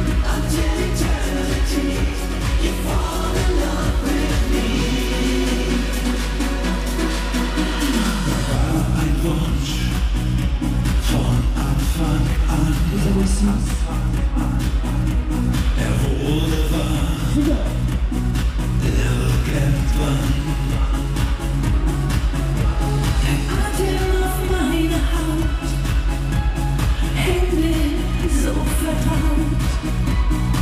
Wunsch von Anfang an. Er wurde wahr. Irgendwann.